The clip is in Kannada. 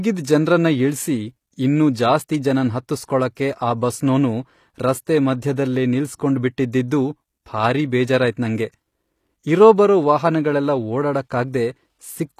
ಒಳ್ಗಿದ್ ಜನ್ರನ್ನ ಇಳ್ಸಿ, ಇನ್ನೂ ಜಾಸ್ತಿ ಜನನ್ ಹತ್ತುಸ್ಕೊಳಕ್ಕೆ ಆ ಬಸ್ನೋನು ರಸ್ತೆ ಮಧ್ಯದಲ್ಲೇ ನಿಲ್ಸ್ಕೊಂಡ್ಬಿಟ್ಟಿದ್ದಿದ್ದು ಭಾರಿ ಬೇಜಾರಾಯ್ತ್ ನಂಗೆ. ಇರೋ ಬರೋ ವಾಹನಗಳೆಲ್ಲ ಓಡಾಡಕ್ಕಾಗ್ದೆ